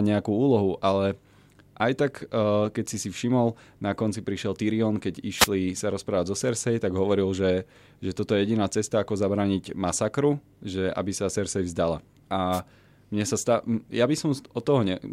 mať nejakú úlohu, ale aj tak, eh, keď si si všimol, na konci prišiel Tyrion, keď išli sa rozprávať so Cersei, tak hovoril, že, že toto je jediná cesta, ako zabraniť masakru, že aby sa Cersei vzdala. A mne sa stá... Ja by som od toho ne...